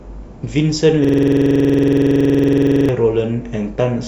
Vincent Roland and Tan